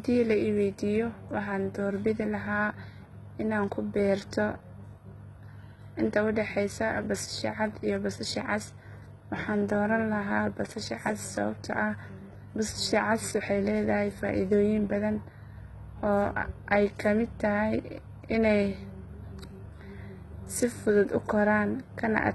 Haddii la i waydiiyo maxaan doorbidi lahaa inaan ku beerato inta u dhaxaysa basasha cad iyo basasha cas waxaan dooran lahaa basasha cas sababtoo ah basasha cas waxay leedahay faa’iidooyin badan oo ay ka mid tahay in ay si fudud u koraan kana